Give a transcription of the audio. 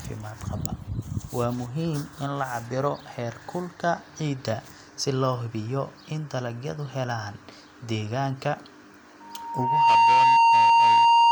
caafimaad qaba. Waa muhiim in la cabbiro heerkulka ciidda si loo hubiyo in dalagyadu helaan deegaanka ugu habboon ee ay